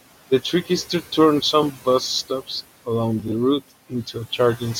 The trick is to turn some bus stops along the route into charging